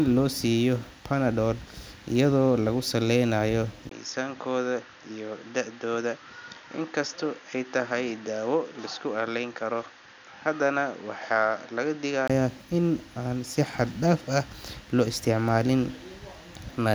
loo siiyo Panadol iyadoo lagu saleynayo miisaankooda iyo da’dooda. Inkastoo ay tahay dawo la isku halleyn karo, haddana waxaa laga digayaa in aan si xad-dhaaf ah loo isticmaalin,